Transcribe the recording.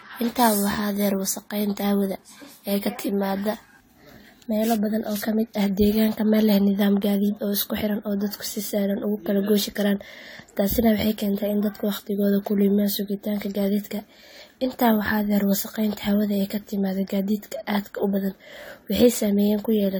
Intaa waxaa dheer wasakheynta hawada ee ka timaadda gaadiidka aadka u badan waxay saameyn ku yeelataa